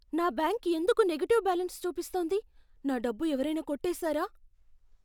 నా బ్యాంక్ ఎందుకు negative balance చూపిస్తోంది? నా డబ్బు ఎవరైనా కొట్టేసారా?